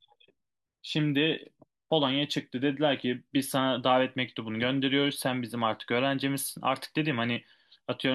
Şimdi Polonya çıktı dediler ki biz sana davet mektubunu gönderiyoruz. Sen bizim artık öğrencimizsin. Artık dediğim hani atıyorum